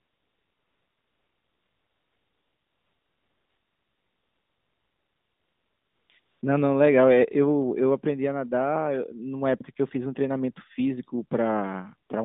Não, não, legal. É, eu, eu aprendi a nadar eu- numa época que eu fiz um treinamento físico para para um